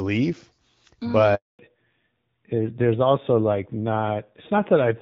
belief mm. but it, there's also like not it's not that i